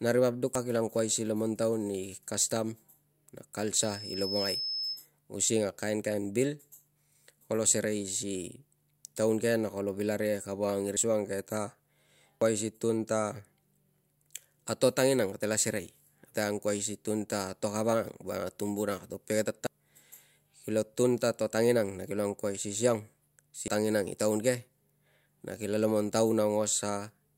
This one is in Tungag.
nari vap duk kapa kila ang kuai si lomontaun ani culture i lavongai using a kaen kaen bil kolo serei si taun ke na kolo angkuai si vil arikek ani ri A to tanginang kolo serei na kipa tun ta to kavang ang voiang a tumbuna koto pege tatana. Kilo tun ta to tanginang na kilo lomon tuan asa.